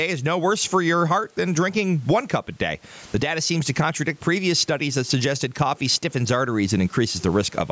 is no worse for your heart than drinking one cup a day. The data seems to contradict previous studies that suggested coffee stiffens arteries and increases the risk of a